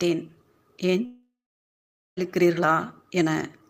கேட்டேன் ஏன் காதலிக்கிறீர்களா என